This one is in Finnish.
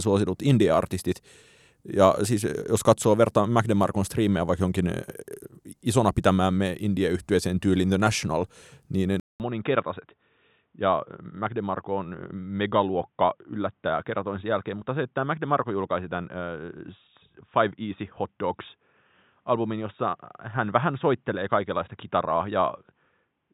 suositut indie-artistit – ja siis jos katsoo vertaa McDemarkon striimejä vaikka jonkin eh, isona pitämäämme India-yhtyeeseen tyyliin The National, niin ne on moninkertaiset. Ja McDeMarco on megaluokka yllättää sen jälkeen, mutta se, että tämä McDeMarco julkaisi tämän äh, Five Easy Hot Dogs albumin, jossa hän vähän soittelee kaikenlaista kitaraa ja